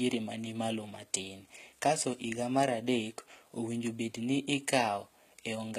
mani malo matin. Kasto higa mar adek, owinjo bedni ikawo e